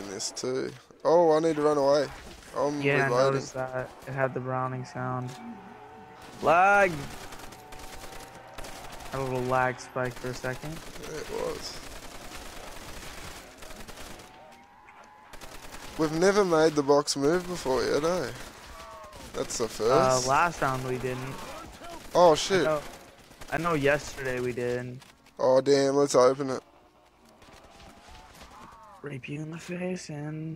in this too. Oh, I need to run away. I'm yeah, reloading. I noticed that. It had the Browning sound. Lag! Had a little lag spike for a second. It was. We've never made the box move before yet, eh? That's the uh, first. Uh, last round we didn't. Oh, shit. I know, I know yesterday we did. Oh, damn, let's open it. Rape you in the face and